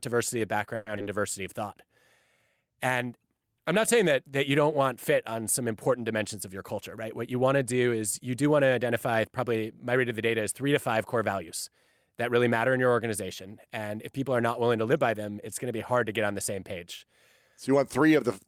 diversity of background and diversity of thought. And I'm not saying that that you don't want fit on some important dimensions of your culture, right? What you want to do is you do want to identify probably my read of the data is 3 to 5 core values that really matter in your organization and if people are not willing to live by them, it's going to be hard to get on the same page. So you want 3 of the